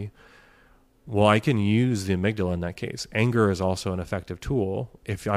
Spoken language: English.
well, I can use the amygdala in that case. Anger is also an effective tool. If I'm